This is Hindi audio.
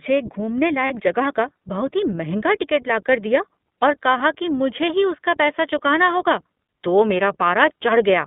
मुझे घूमने लायक जगह का बहुत ही महंगा टिकट लाकर दिया और कहा कि मुझे ही उसका पैसा चुकाना होगा तो मेरा पारा चढ़ गया।